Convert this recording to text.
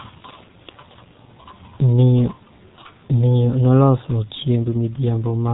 Miyo noloso chiemb midhiambo ma